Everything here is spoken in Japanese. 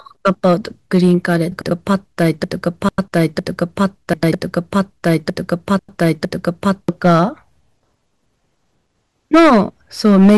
ガパオとグリーンカレーとかパッタイとかの、そう、メ